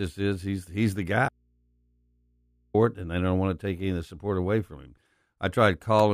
is he's he's the guy, support, and they don't want to take any of the support away from him. I tried calling